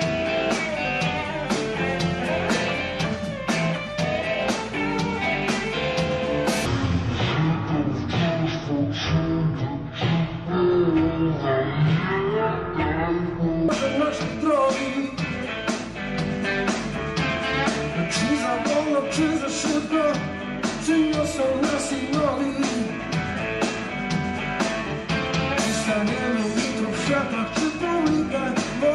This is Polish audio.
za šutka Činio sam nas i novi